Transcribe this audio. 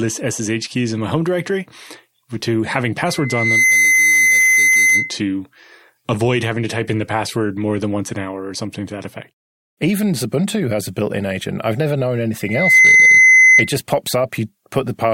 SSH keys in my home directory to having passwords on them and then using SSH agent to avoid having to type in the password more than once an hour or something to that effect. Even Ubuntu has a built in agent. I've never known anything else really. It just pops up, you put the